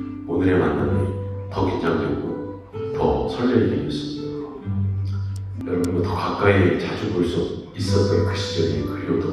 오늘의 만남이 더 긴장되고 더 설레게 었습니다 여러분과 더 가까이 자주 볼 수 있었던 그 시절이